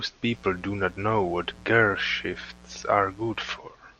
people do not know what gearshifts are good for.